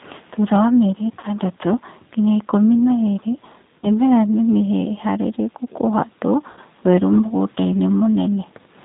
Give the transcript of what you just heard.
Thutha wa mĩeri ĩtandatũ nginya ikũmi na ĩrĩ, mĩmera nĩ mĩharĩrĩku kũhandwo werũ mũgũndainĩ mũnene